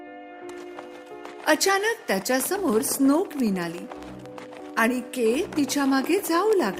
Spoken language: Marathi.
अचानक त्याच्यासमोर स्नो क्वीन आली आणि के तिच्या मागे जाऊ लागला